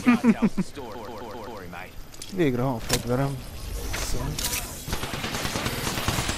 meg. Végre van fegyverem.